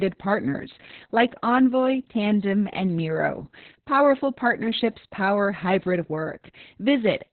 partners like Envoy, Tandem, and Miro. Powerful partnerships power hybrid work. Visit